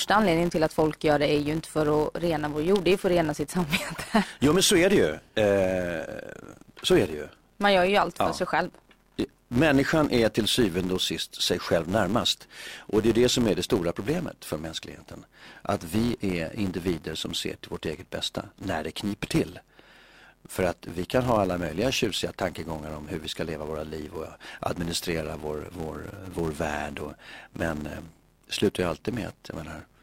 anledningen till att folk gör det är ju inte för att rena vår jord, det är för att rena sitt samvete. Jo men så är det ju. Eh, så är det ju. Man gör ju allt för ja. sig själv. Människan är till syvende och sist sig själv närmast. Och det är det som är det stora problemet för mänskligheten. Att vi är individer som ser till vårt eget bästa när det kniper till. För att vi kan ha alla möjliga tjusiga tankegångar om hur vi ska leva våra liv och administrera vår, vår, vår värld. Och, men eh, det slutar ju alltid med att, jag menar,